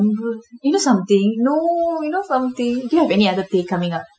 you know something no you know something do you have any other pay coming up